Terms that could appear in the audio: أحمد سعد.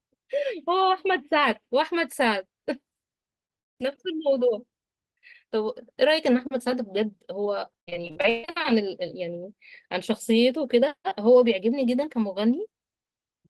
هو احمد سعد واحمد سعد نفس الموضوع طب ايه رايك ان احمد سعد بجد هو يعني بعيدا عن ال... ال- يعني عن شخصيته وكده هو بيعجبني جدا كمغني